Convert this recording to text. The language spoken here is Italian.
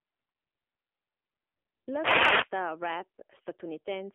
L'artista rap statunitense